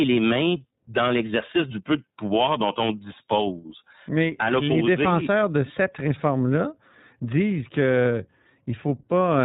les mains dans l'exercice du peu de pouvoir dont on dispose. Mais les défenseurs de cette réforme-là disent que il faut pas